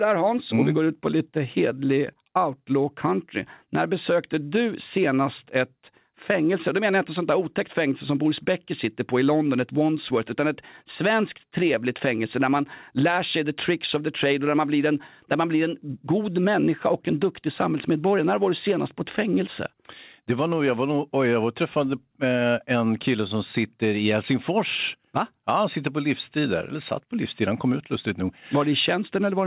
det där Hans mm. och vi mm. går ut på lite hedlig outlaw country. När besökte du senast ett fängelse. Då menar jag inte sånt där otäckt fängelse som Boris Becker sitter på i London, ett Wandsworth, utan ett svenskt trevligt fängelse där man lär sig the tricks of the trade och där man blir en, där man blir en god människa och en duktig samhällsmedborgare. När var du senast på ett fängelse? Det var nog, jag var nog, oj, jag var träffade eh, en kille som sitter i Helsingfors. Va? Ja, han sitter på livstid där, eller satt på livstid, han kom ut lustigt nog. Var det i tjänsten eller var